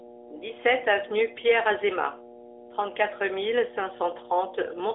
dix-sept avenue Pierre Azéma, trente-quatre mille cinq cent trente